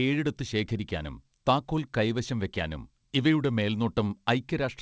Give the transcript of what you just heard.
ഏഴിടത്ത് ശേഖരിക്കാനും താക്കോൽ കൈവശം വെക്കാനും ഇവയുടെ മേൽനോട്ടം ഐക്യരാഷ്ട്രസഭയ്ക്കു